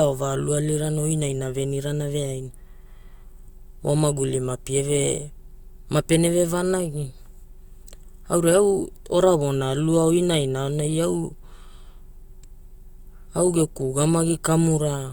o va alu alirana o inaina venirana veaina. Wa maguli mape ne ve vanagi. Aurai au ora voona alu ao inaina aonai au geku ugamagi kamura